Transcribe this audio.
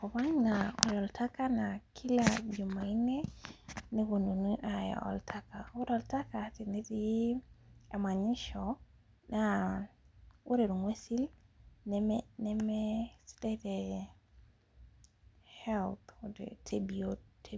ang naa ore olntaka naa ore kila jumanne neponunui aaya olntaka ore olntaka tenetii emanyisho naa ore orng'usil nemee sidai te health